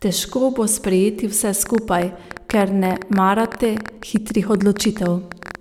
Težko bo sprejeti vse skupaj, ker ne marate hitrih odločitev.